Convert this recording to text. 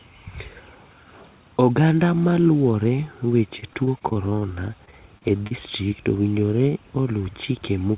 Oganda maluwore weche tuo korona e district owinjore olu chike